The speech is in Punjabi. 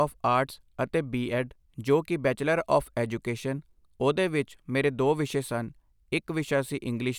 ਔਫ਼ ਆਰਟਸ ਅਤੇ ਬੀ ਐੱਡ ਜੋ ਕਿ ਬੈਚੁਲਰ ਔਫ਼ ਐਜੂਕੇਸ਼ਨ, ਉਹਦੇ ਵਿੱਚ ਮੇਰੇ ਦੋ ਵਿਸ਼ੇ ਸਨ- ਇੱਕ ਵਿਸ਼ਾ ਸੀ ਇੰਗਲਿਸ਼